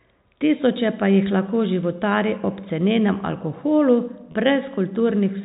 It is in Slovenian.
Tisoče pa jih lahko životari ob cenenem alkoholu, brez kulturnih